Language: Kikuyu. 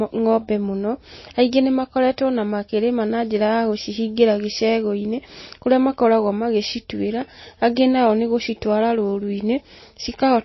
ng'ombe mũno, aingĩ nĩmakoretwo makĩrĩma na njĩra ya gũcihingĩra gĩcegũ-inĩ kũrĩa makoragwo magĩcituĩra. Angĩ na o nĩgũcitwara rũru-inĩ cikahota